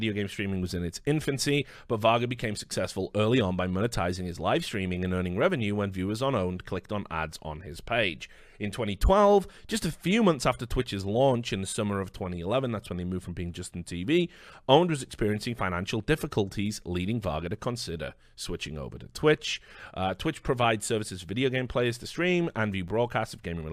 video game streaming was in its infancy, but Varga became successful early on by monetizing his live streaming and earning revenue when viewers on Own3d clicked on ads on his page in 2012, just a few months after Twitch's launch in the summer of 2011, that's when they moved from being Justin TV, Own3d was experiencing financial difficulties, leading Varga to consider switching over to Twitch. Uh, Twitch provides services for video game players to stream and view broadcasts of gaming-related